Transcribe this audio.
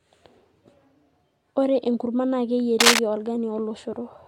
ore enkurma naa keyierieki olgani oloshoro